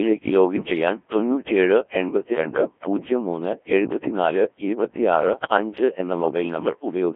login ചെയ്യാൻ തൊന്നൂറ്റേഴ് എൺപത്തിരണ്ട് പൂജ്യം മൂന്ന് എഴുപത്തിനാല് ഇരുപത്തിയാറ് അഞ്ച് എന്ന മൊബൈൽ നമ്പർ